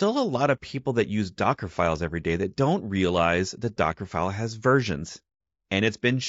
still a lot of people that use Docker files every day that don't realize that Docker file has versions, and it's been